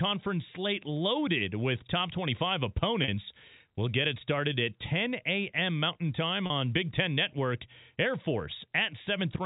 conference slate loaded with top 25 opponents. We'll get it started at 10 a.m. Mountain Time on Big Ten Network. Air Force at seventh